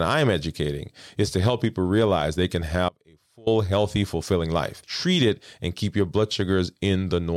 I'm educating, is to help people realize they can have full, healthy, fulfilling life. Treat it and keep your blood sugars in the